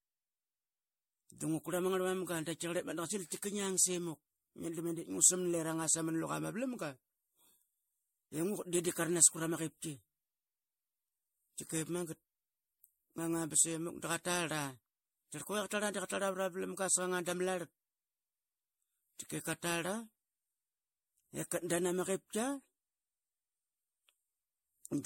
dungu qurlama ngarlmanga dqatkaqqarl kasil tkiqa ngang se muk ngia darlam i dap ngu samnle ranga saman luqa ama vlamga didip karanas qurama qip ki. Tkikep magnat daqngang ga bsemuk daqatara tkikque qatarla prama vlmga sqanga dama larlat larlat katarla ip katdan ama qitkia